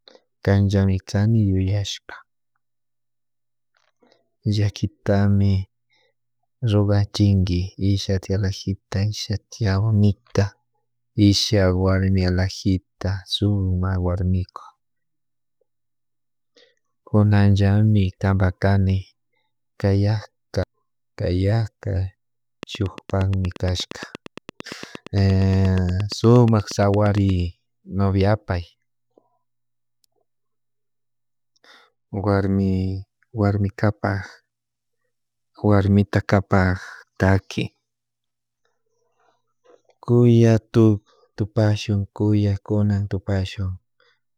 Kanllami kani yuyashpa llakitami ruganchinki isha tia alajita, isha tia bonita, isha warmi alajita, sumak warmiku. Kunanllami kampak kani kayakka kayakka shukkanmi kashka sumak sawari noviapay warmi warmi kapak warmita kapak taki kuyak tu tupashun kuyakunan tupashun